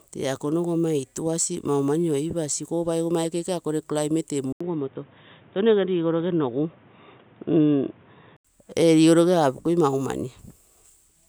Tee akonogu ama ituasi, maumani oipasi ikkogo paigomma aike iko akogere climate tee mugomto, tono ege rigoroge nogu, ee rigoroge apakui maumani.